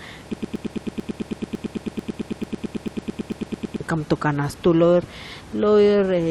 ronkan to kanasto loi loi re